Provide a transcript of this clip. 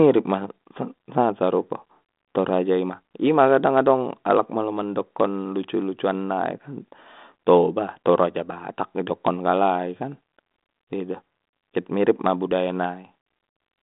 mirip ma sarupo toraja i ma ima dang adong alak molo mandokon lucu-lucuan nai kan toba toraja batak idokkon kalai kan ido get mirip ma budaya nai.